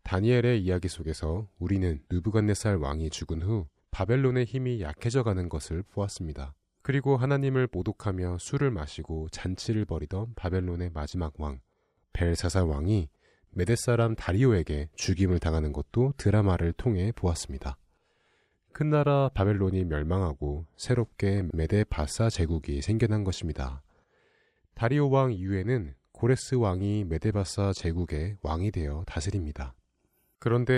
다니엘의 이야기 속에서 우리는 누부갓네살 왕이 죽은 후 바벨론의 힘이 약해져 가는 것을 보았습니다. 그리고 하나님을 모독하며 술을 마시고 잔치를 벌이던 바벨론의 마지막 왕 벨사사 왕이 메데 사람 다리오에게 죽임을 당하는 것도 드라마를 통해 보았습니다. 큰 나라 바벨론이 멸망하고 새롭게 메데 바사 제국이 생겨난 것입니다. 다리오 왕 이후에는 고레스 왕이 메데바사 제국의 왕이 되어 다스립니다. 그런데